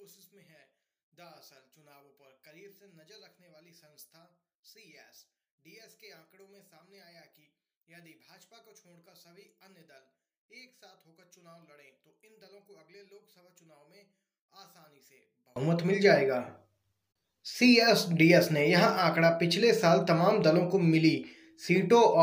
कोशिश में है दरअसल चुनावों पर करीब से नजर रखने वाली संस्था सी डी डीएस के आंकड़ों में सामने आया कि यदि भाजपा को छोड़कर सभी अन्य दल एक साथ होकर चुनाव लड़ें तो इन दलों को अगले लोकसभा चुनाव में आसानी से बहुमत मिल जाएगा सी एस डी एस ने यह आंकड़ा पिछले साल तमाम दलों को मिली सीटों